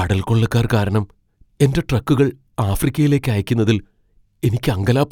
കടൽക്കൊള്ളക്കാർ കാരണം എന്റെ ട്രക്കുകൾ ആഫ്രിക്കയിലേക്ക് അയയ്ക്കുന്നതിൽ എനിക്ക് അങ്കലാപ്പുണ്ട്.